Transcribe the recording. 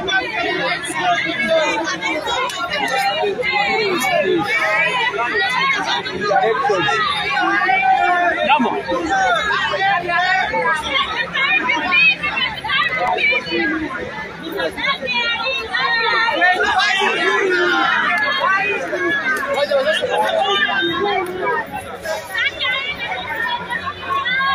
Vamos.